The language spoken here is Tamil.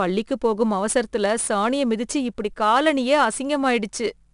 பள்ளிக்குப் போகும் அவசரத்துல சாணிய மிதிச்சு இப்படி காலணியே அசிங்கம் ஆயிடுச்சு